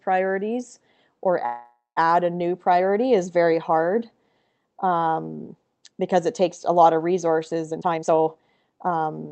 priorities or add a new priority is very hard um, because it takes a lot of resources and time. So, um,